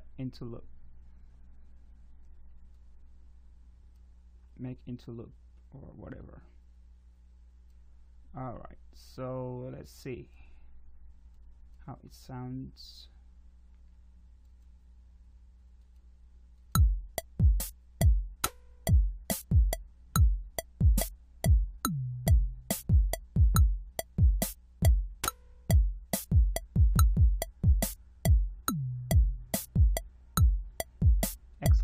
into loop make into loop or whatever alright so let's see how it sounds